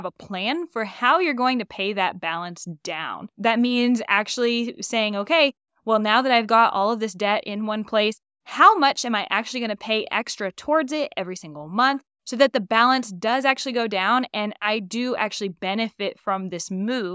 a plan for how you're going to pay that balance down. That means actually saying, okay, well, now that I've got all of this debt in one place, how much am I actually going to pay extra towards it every single month? so that the balance does actually go down and I do actually benefit from this move